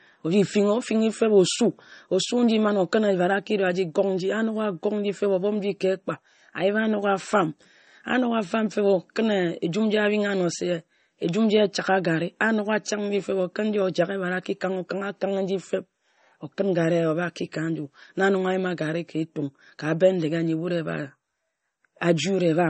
ofinghi, onok ofinghi-osu, osu nji mma-ne okǝn nji ojak ehbat, okǝk ojak ka eji aki gook nji anok a gook nji feb, o-bop nji ka ekpa. Ayib anok a-fam-feb, okǝn aju m nji ebha nno se ejum nnji achagha garri anok achak nji feb, okǝn ojak nji aki kanghe o-kanghe. Anok a kanghe nji feb, okǝn garri ehya oba ki ka nju. Na nong a yimma garri ka Etung, ka Bendeghe nyi eba-ee aji